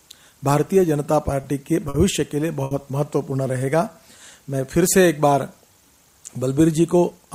Bharatiya Janata party के भविष्य के लिए बहुत महत्वपूर्ण रहेगा मैं फिर से एक बार बलबीर जी को